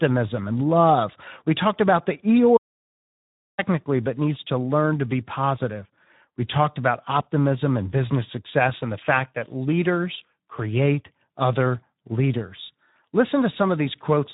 optimism and love. We talked about the Eeyore technically but needs to learn to be positive. We talked about optimism and business success and the fact that leaders create other leaders. Listen to some of these quotes